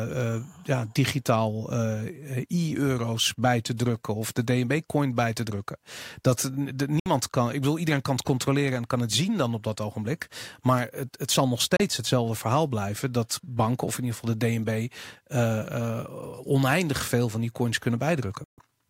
eh, eh, ja, digitaal e-euro's bij te drukken of de DNB-coin bij te drukken. Dat niemand kan. Ik bedoel, iedereen kan het controleren en kan het zien dan op dat ogenblik. Maar het, het zal nog steeds hetzelfde verhaal blijven. Dat banken, of in ieder geval de DNB, oneindig veel van die coins kunnen bijdrukken.